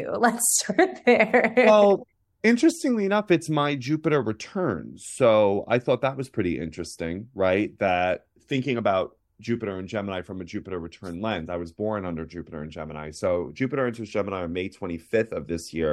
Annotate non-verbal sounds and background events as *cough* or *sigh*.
*laughs* Let's start there. well, interestingly enough, it's my Jupiter return. So I thought that was pretty interesting, right? That thinking about Jupiter and Gemini from a Jupiter return lens, I was born under Jupiter and Gemini. So Jupiter enters Gemini on May 25th of this year,